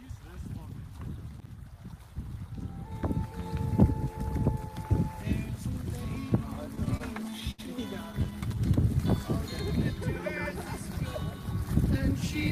she's